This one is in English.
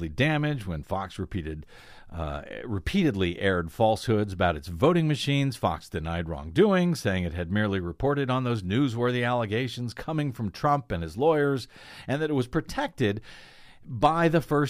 damaged when Fox repeated, uh, repeatedly aired falsehoods about its voting machines. Fox denied wrongdoing, saying it had merely reported on those newsworthy allegations coming from Trump and his lawyers, and that it was protected by the First